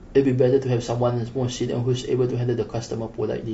it'll be better to have someone as more senior who's able to handle the customer politely